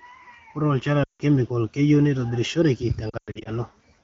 ore olchala kemikol keyieu netobirishoreki tenkarriyiano